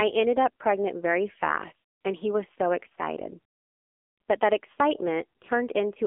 I ended up pregnant very fast, and he was so excited. But that excitement turned into